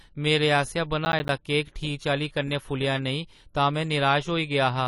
मेरे आसेआ बनाए दा केक ठीक चाल्ली कन्नै फुल्लेआ नेईं तां में निराश होई गेआ हा।